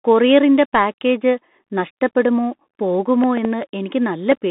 കൊറിയറിന്‍റെ package നഷ്ടപ്പെടുമോ പോകുമോ എന്ന് എനിക്ക് നല്ല